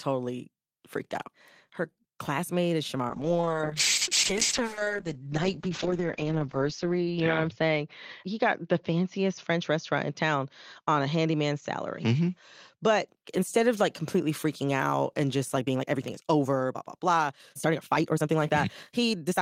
totally freaked out. Her classmate is Shemar Moore. kissed her the night before their anniversary. You yeah. know what I'm saying? He got the fanciest French restaurant in town on a handyman's salary. Mm-hmm. But instead of like completely freaking out and just like being like everything is over, blah, blah, blah, starting a fight or something like that, mm-hmm. he decided